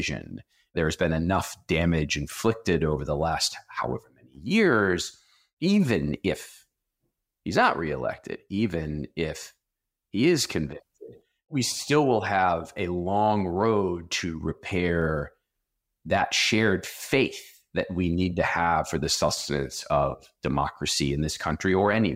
decision. There's been enough damage inflicted over the last however many years, even if he's not reelected, even if he is convicted, we still will have a long road to repair that shared faith that we need to have for the sustenance of democracy in this country or any.